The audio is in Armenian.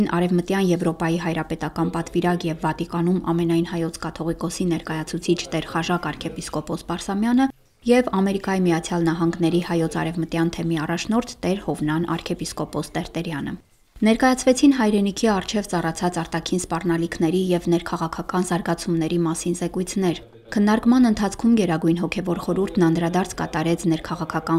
Արևմտյան Եվրոպայի հայրապետական պատվիրակ եւ Վատիկանում ամենայն հայոց կաթողիկոսի ներկայացուցիչ Տեր Խաժակ arczepiskopos Պարսամյանը եւ Ամերիկայի Միացյալ Նահանգների հայոց արևմտյան թեմի առաջնորդ Տեր Հովնան arczepiskopos Տերտերյանը։ Ներկայացվեցին հայրենիքի արչև ծառացած արտաքին սպառնալիքների եւ ներքաղաքական զարգացումների մասին զեկույցներ։ Քննարկման ընթացքում Գերագույն հոգևոր խորհուրդն անդրադարձ կատարեց ներքաղաքական